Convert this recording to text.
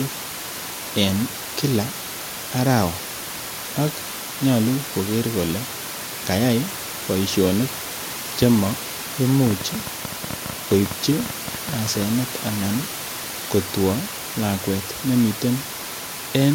en kila arawa ak nyolu koker kole kayai boisionik chema imuchi koipchi asenet anan kotwo lakwet nemiten en